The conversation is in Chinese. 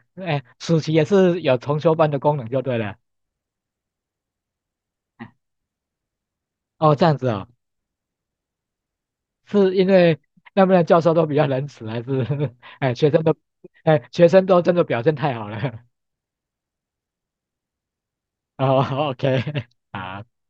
哎，暑期也是有重修班的功能就对了。哦，这样子哦是因为那边的教授都比较仁慈，还是 哎学生都哎学生都真的表现太好了？哦，OK 啊，